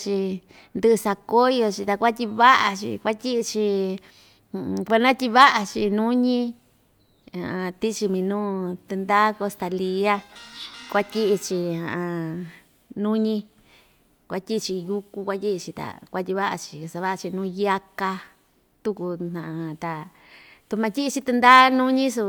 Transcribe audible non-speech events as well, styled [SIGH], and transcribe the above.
ndɨ'ɨ sakóyo‑chi ta kuatyi'i va'a‑chi kuatyi'i‑chi [HESITATION] kuanatyi'i va'a‑chi nuñi [HESITATION] tichi minu tɨndaa costalia [NOISE] kuatyi'i‑chi [HESITATION] nuñi kuatyi'i‑chi nuñi kuatyi'i‑chi yúku kuatyi'i‑chi ta kuatyiva'a‑chi sava'a‑chi nuu yaká tuku [HESITATION] ta tu matyi'i‑chi tɨndaa nuñi su